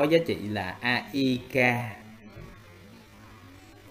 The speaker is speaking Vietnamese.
giá trị là AIK